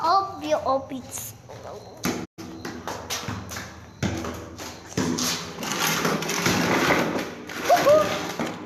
obvio, obvio.